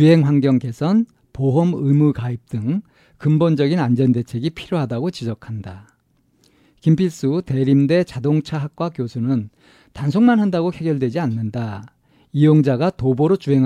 주행 환경 개선, 보험 의무 가입 등 근본적인 안전 대책이 필요하다고 지적한다. 김필수 대림대 자동차학과 교수는 단속만 한다고 해결되지 않는다. 이용자가 도보로 주행하는